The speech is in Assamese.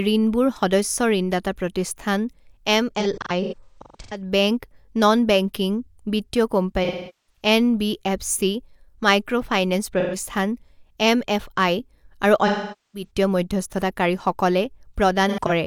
ঋণবোৰ সদস্য ঋণদাতা প্ৰতিষ্ঠান এমএলআই, অৰ্থাৎ বেংক, নন বেংকিং বিত্তীয় কোম্পানী এনবিএফচি, মাইক্ৰ ফাইনেঞ্চ প্ৰতিষ্ঠান এমএফআই আৰু বিত্তীয় মধ্যস্থতাকাৰীসকলে প্ৰদান কৰে।